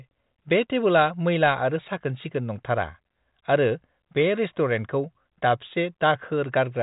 बे टेबोला मैला आरो साखोन-सिखोन नंथारा आरो बे रेस्ट'रेन्टखौ दाबसे दाखोर गारग्रा